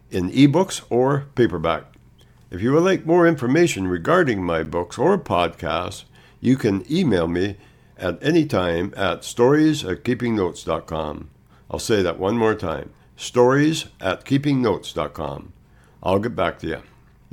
in ebooks or paperback. If you would like more information regarding my books or podcasts, you can email me at any time at stories at keepingnotes.com. I'll say that one more time stories at keepingnotes.com. I'll get back to you.